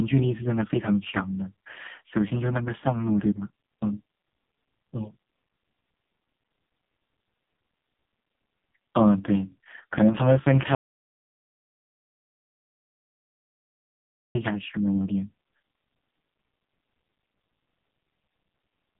聚力是真的非常强的。首先就那个上路，对吧？嗯嗯嗯，对，可能他们分开下去了，有点。